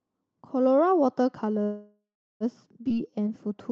Colora Water Colours B D and